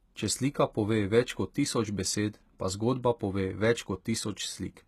Če slika pove več kot tisoč besed, pa zgodba pove več kot tisoč slik.